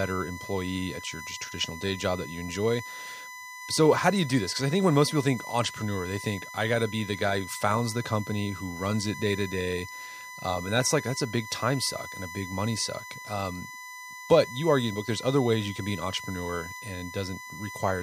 better employee at your just traditional day job that you enjoy. So, how do you do this? Because I think when most people think entrepreneur, they think I got to be the guy who founds the company, who runs it day to day, um, and that's like that's a big time suck and a big money suck. Um, but you argue in the book there's other ways you can be an entrepreneur and doesn't require